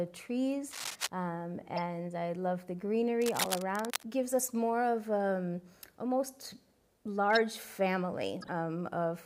trees um, and I love the greenery all around. It gives us more of um, almost large family um, of